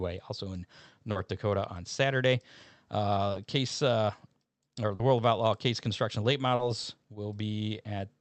also in North Dakota, on Saturday. Uh, case uh, or the World of Outlaw Case Construction Late Models will be at